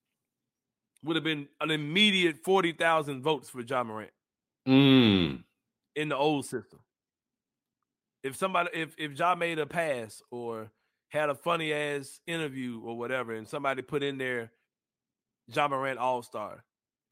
would have been an immediate 40,000 votes for Ja Morant. Mm in the old system. If somebody if if Ja made a pass or had a funny ass interview or whatever, and somebody put in there Ja Morant All Star,